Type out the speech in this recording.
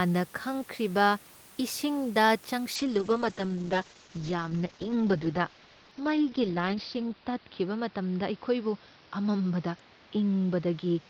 ꯍꯥꯟꯅ ꯈꯪꯗ꯭ꯔꯤꯕ ꯏꯁꯤꯡꯗ ꯆꯪꯁꯤꯜꯂꯨꯕ ꯃꯇꯝꯗ ꯌꯥꯝꯅ ꯏꯪꯕꯗꯨꯗ ꯃꯩꯒꯤ ꯂꯥꯏꯟꯁꯤꯡ ꯇꯠꯈꯤꯕ ꯃꯇꯝꯗ ꯑꯩꯈꯣꯏꯕꯨ ꯑꯃꯝꯕꯗ ꯏꯪꯕꯗꯒꯤ